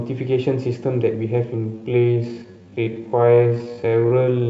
notification system that we have in place requires several